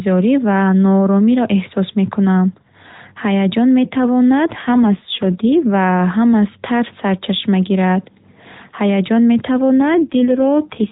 интизорӣ ва нооромиро эҳсос мекунам. Ҳаяҷон метавонад ҳам аз шодӣ ва ҳам аз тарс сарчашма гирад. Ҳаяҷон метавонад дилро